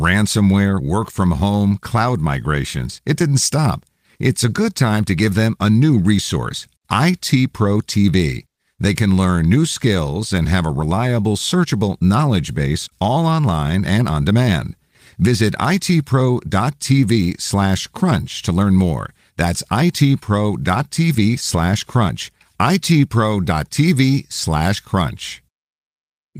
Ransomware, work from home, cloud migrations. It didn't stop. It's a good time to give them a new resource, IT Pro TV. They can learn new skills and have a reliable, searchable knowledge base all online and on demand. Visit itpro.tv slash crunch to learn more that's itpro.tv slash crunch. itpro.tv slash crunch.